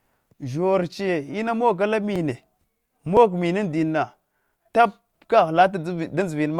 zhorche ina mog alan, min mog miman dinna tap ka gh dzaghaka ta dat zhuu enano amog minna neche dakl neche, mina tmog hidifche shorche ina mog minon dinna tap kagl lata dan dzivvna